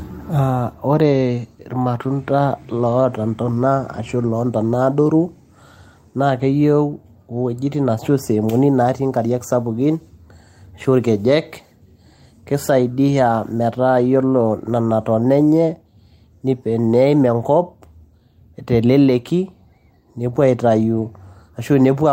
Aah ore ilmatunda loota ntona ashu loota ntona adoru naa keyieu iwuejitin ashu isehemuni natii nkariak sapukin ashu ilkejek. Keisaidia metaa iyiolo nena tona enye neim enkop teleleki nepuo aitayu ashu nepuo